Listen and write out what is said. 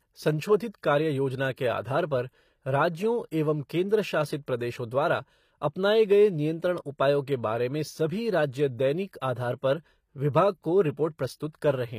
संशोधित कार्य योजना के आधार पर राज्यों एवं केंद्र शासित प्रदेशों द्वारा अपनाए गए नियंत्रण उपायों के बारे में सभी राज्य दैनिक आधार पर विभाग को रिपोर्ट प्रस्तुत कर रहे